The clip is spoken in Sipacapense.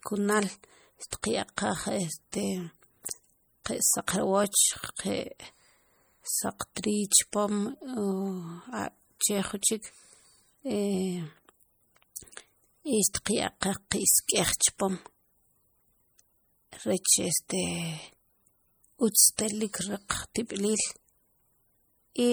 rkunal xtqyaqaj este ki saqrwoch ki saqtriiy chpom o che lo jun chik i xtqyaqaj ki sk'ej chpom rech este utz telik ri qtib'lil i